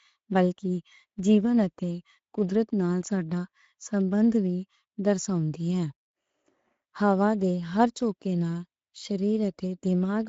بلکہ جیون اتے قدرت نال ساڈا سنبندھ وی درساؤںدی ہے۔ ہوا دے ہر جھونکے نال شریر اتے دماغ